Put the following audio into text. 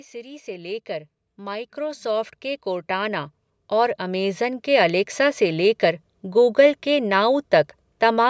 सीरी से लेकर, माइक्रोसॉफ़्ट के कोर्टाना, और अमेज़न के अलेक्सा से लेकर, गूगल के नाऊ तक, तमाम